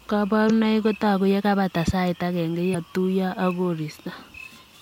Kabarunoik kotagu yekepataa sait agenge yekatuiyoi ak koristoo.